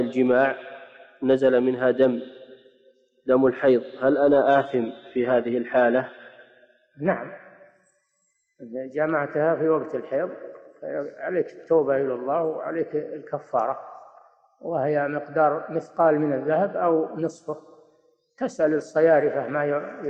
الجماع نزل منها دم دم الحيض هل أنا آثم في هذه الحالة؟ نعم إذا جامعتها في وقت الحيض عليك التوبة إلى الله وعليك الكفارة وهي مقدار مثقال من الذهب أو نصفه تسأل الصيارفة ما